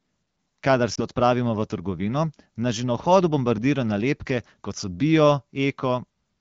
Kadar se odpravimo v trgovino, nas že na vhodu bombardirajo nalepke, kot so bio, eko ...